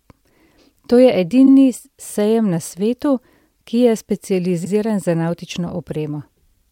To je edini sejem na svetu, ki je specializiran za navtično opremo.